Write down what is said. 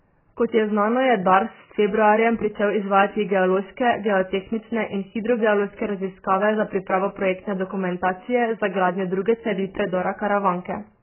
Kot je znano, je Dars s februarjem pričel izvajati geološke, geotehnične in hidrogeološke raziskave za pripravo projektne dokumentacije za gradnjo druge cevi predora Karavanke.